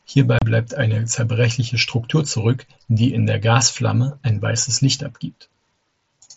Hierbei bleibt eine zerbrechliche Struktur zurück, die in der Gasflamme ein weißes Licht abgibt.